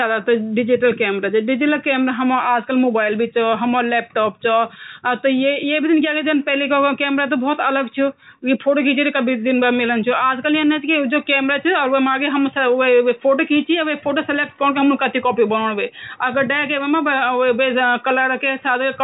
हौंडा की वो एक दूसरे से देख के घूं घूं करदन की जरा दुश्मनी दिखांदा सुरु सुरु माँ अगर यो थे बहुत दिन तक एक साथ रखा न तह यो दूसरे आदत थे अपूर्ण लगन और मजझंड लग्ग जान एक दूसरे ते और हेल्प करी